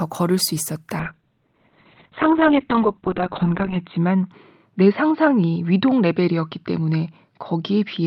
걸을 수 있었다. 상상했던 것보다 건강했지만 내 상상이 위동 레벨이었기 때문에 거기에 비해서